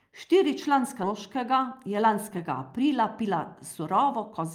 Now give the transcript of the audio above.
Štiričlanska Koroškega je lanskega aprila pila surovo